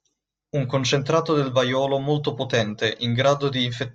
Un concentrato del vaiolo molto potente in grado di infettare